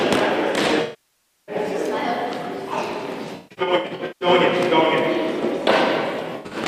Keep going in, keep going in, keep going in.